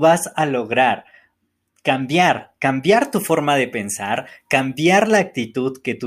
vas a lograr cambiar, cambiar tu forma de pensar, cambiar la actitud que tú